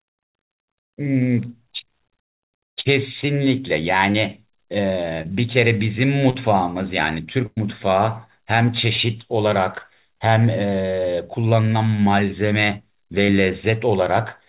Hmm, Kesinlikle yani e, bir kere bizim mutfağımız yani Türk mutfağı hem çeşit olarak hem e, kullanılan malzeme ve lezzet olarak